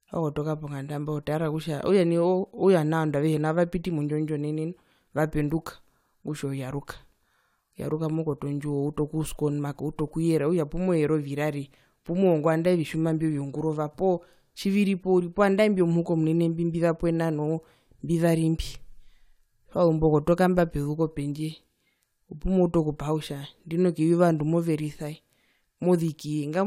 Tjiwakotoka ponganda okutja ovandu avehe vapiti nao mondjiwo ndjo nenene vapenduka okutja oyaruka oyaruka moukoto wondjiwo outu okuskoonmaka outu okuyera okutja opumoyere ovirare opumoongo andae ovitjuma imbi vyongurova tjiviripo uriri poo andae imbi vyo muhukomunene imbi mbivapwena noo mbivari mbi tjazumbo okotoka mba pezuko pendje opumoutu okupaha kutja ndino vandu moverisaye mozikiye ngamwa